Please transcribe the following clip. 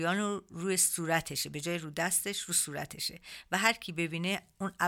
رو روی صورتشه به جای رو دستش رو صورتشه و هر کی ببینه اون